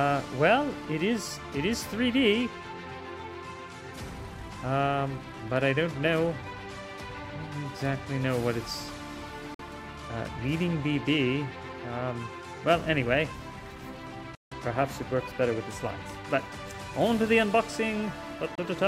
uh, well, it is it is 3D. Um, but I don't know I don't exactly know what it's uh, BB, um, well, anyway, perhaps it works better with the slides. But on to the unboxing. Da -da